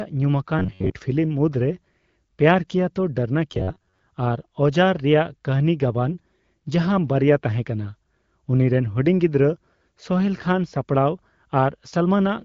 ᱧᱩᱢᱟᱠᱟᱱ hit film ᱨᱢᱩᱫᱽᱮ" ᱯᱭᱟᱨ ᱠᱤᱭᱟ ᱛᱳ ᱰᱚᱨᱱᱟ ᱠᱮᱭᱟ" ᱟᱨ "ᱟᱣᱡᱟᱨ" ᱨᱮᱭᱟᱜ ᱠᱟᱹᱦᱱᱤ ᱜᱟᱵᱟᱱ, ᱡᱟᱦᱟᱸ ᱵᱟᱨᱭᱟ ᱛᱟᱦᱮᱸᱠᱟᱱᱟ ᱩᱱᱤᱨᱮᱱ ᱦᱩᱰᱤᱧ ᱜᱤᱫᱽᱨᱟᱹ ᱥᱳᱦᱮᱞ ᱠᱷᱟᱱ ᱥᱟᱯᱲᱟᱣ ᱟᱨ ᱥᱚᱞᱢᱚᱱ ᱟᱜ